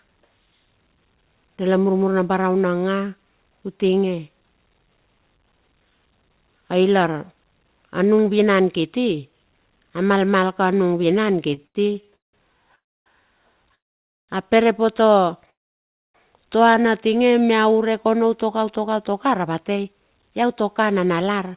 dala murmur na barau na nga utinge. Ailar, anung vinan kiti, amalmal ka nung vinan kiti, a perepote toan atinge mia urek otoka, otoka, otoka aravatei, ia uto ka nanalar.